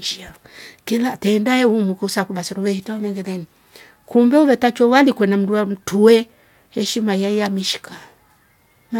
uliishia kila tendaya umu kusa kuva vensero weita nywele lemi kumbe uve tachiwa walikwe na mdua mtuue heshima yaya meshika